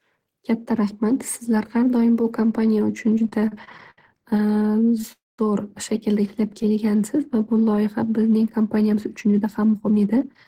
Katta rahmat sizlar har doim bu kompaniya uchun zo'r shaklda ishlab kelgansiz. Va bu loyiha bizning kompaniyamiz uchun juda ham muhim edi.